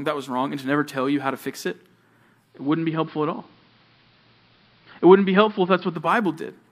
that was wrong, and to never tell you how to fix it? It wouldn't be helpful at all. It wouldn't be helpful if that's what the Bible did.